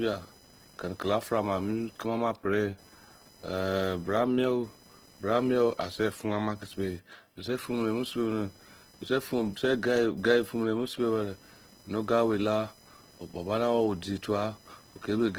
bia kene class ani emu com apre yo eh bra mien fun ama ke mi si be mise fun emu sibe mise ge ye emu sibe were oga wei la o bubara di tuwa oh ge